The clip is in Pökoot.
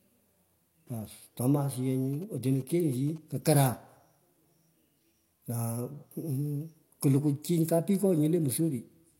Bass, tomi asiyech nyo otino kengshiyi, kukaram, aa kulukwu chi kapikoy nyini le msuri.